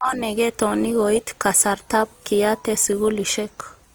Ngo neketoni koit kasartab kiyate skulishek